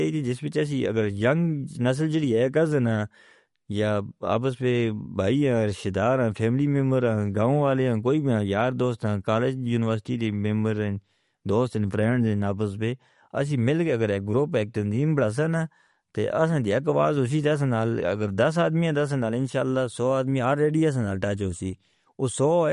چاہیے جس وچ ایسی اگر جنگ نسل جیڑی ہے کزنہ یا آپس پہ بھائی یا رشتدار ہیں فیملی میمبر ہیں گاؤں والے ہیں کوئی بھی ہیں یار دوست ہیں کالج یونیورسٹی دے میمبر ہیں دوست ہیں پرینڈ ہیں۔ آپس پہ ایسی مل کے اگر گروپ ایک دن دین براتے ہیں تو اساں جی ایک آواز اسی تاسنا اگر دس آدمی ہیں دسنا انشاءاللہ سو آدمی آریڈی ہیں سنال ٹاچ ہوں سی۔ اس سو